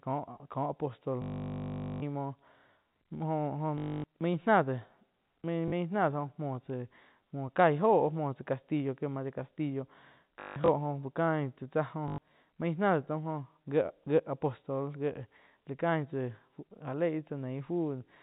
cóh, cóh apostol lein muo, jóh main náh de maim-maim náh de jo muoh tsá ciag jo muo tsá castillo quema de castillo cáih óho jo uh cain tsá, jo main náh do taum gie-gie apostol gie lá cain tsá ja eí íh tsá nein íh fu